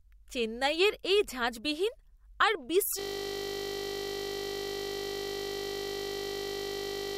চেন্নাইয়ের এই ঝাঁঝবিহীন আর বিশ্রী